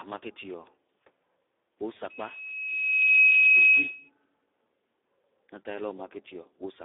makitiɛɔ kpoo sakpa téegbi, ŋna tae lɔɔ makitiɛɔ kpoo